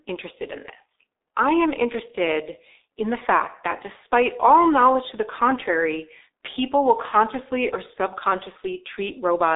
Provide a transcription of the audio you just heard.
interested in this. I am interested in the fact that despite all knowledge to the contrary, people will consciously or subconsciously treat robots